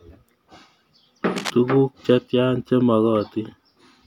Tuguk che tia che mogotin?